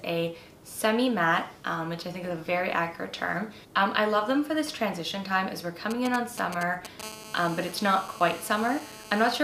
a semi-matte, um, which I think is a very accurate term. Um, I love them for this transition time as we're coming in on summer um, but it's not quite summer. I'm not sure